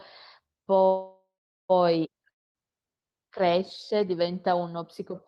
poi cresce, diventa uno